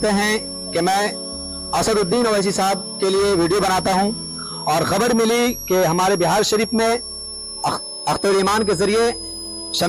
हैं कि मैं असदुद्दीन अवैसी साहब के लिए वीडियो बनाता हूं और खबर मिली कि हमारे बिहार शरीफ में अख्तर ईमान के जरिए